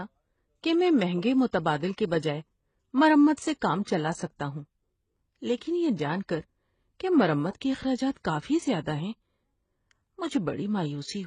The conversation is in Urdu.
کہ میں مہنگے متبادل کے بجائے مرمت سے کام چلا سکتا ہوں، لیکن یہ جان کر کہ مرمت کے اخراجات کافی زیادہ ہیں، مجھے بڑی مایوسی